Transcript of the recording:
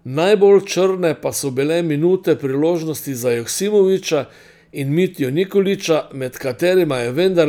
Najbolj črne pa so bile minute priložnosti za Joksimovića in Mitjo Nikolića, med katerima je vendarle